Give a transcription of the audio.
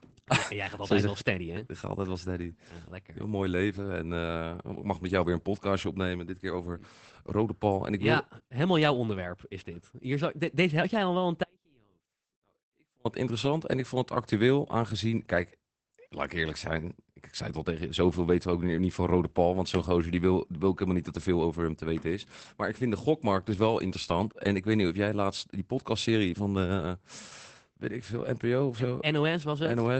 jij gaat altijd wel steady, hè? Ik ga altijd wel steady. Ja, lekker. Heel mooi leven. En eh, ik mag met jou weer een podcastje opnemen. Dit keer over Rode Paul. En ik ja, helemaal jouw onderwerp is dit. Hier zou... deze had jij al wel een tijdje het interessant en ik vond het actueel. Aangezien, kijk, laat ik eerlijk zijn. Ik, zei het al tegen zoveel weten we ook niet van Rode Paul. Want zo'n gozer die wil, wil ik helemaal niet dat er veel over hem te weten is. Maar ik vind de gokmarkt dus wel interessant. En ik weet niet of jij laatst die podcastserie van de... Eh, weet ik veel, NPO of zo. NOS was het. NOS.